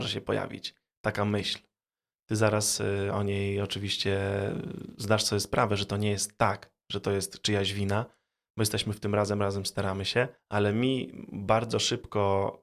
się pojawić taka myśl. Ty zaraz y, o niej oczywiście zdasz sobie sprawę, że to nie jest tak, że to jest czyjaś wina. My jesteśmy w tym razem, razem staramy się, ale mi bardzo szybko